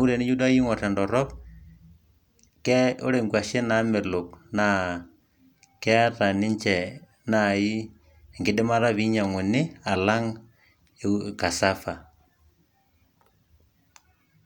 tenijo duakeyie aing'orr tendorrop, ore nkuashen naamelok naa keeta ninche naai enkidimata peinyang'uni alang' Cassava.